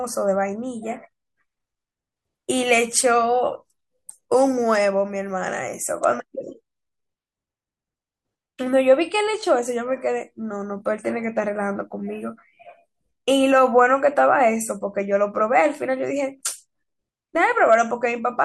de vainilla y le echó un huevo, mi hermana, eso. Cuando, cuando yo vi que le echó eso, yo me quedé, no, no, pero él tiene que estar relajando conmigo. Y lo bueno que estaba eso, porque yo lo probé, al final yo dije, déjame probarlo, porque mi papá